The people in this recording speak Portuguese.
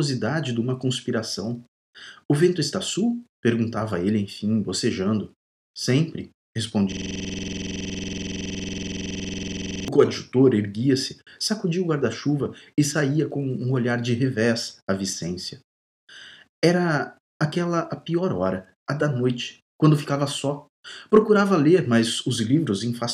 tortuosidade de uma conspiração. O vento está sul? perguntava ele, enfim, bocejando. Sempre, respondia coadjutor erguia-se, sacudia o guarda-chuva e saía com um olhar de revés a Vicência. Era aquela a pior hora, a da noite, quando ficava só. Procurava ler, mas os livros